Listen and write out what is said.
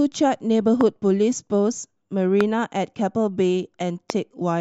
Chiat Neighbourhood Police Post Marina at Keppel Bay and Teck Whye